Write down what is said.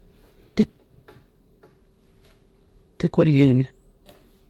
Te te kôoli geenimmi.